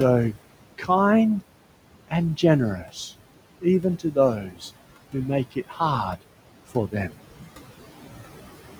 so kind and generous, even to those who make it hard for them.